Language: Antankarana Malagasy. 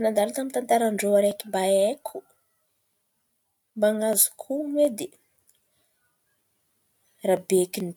nandalo tamin'ny tantaran-drô iô mba haiko, mba azoko honon̈o edy, rabekiny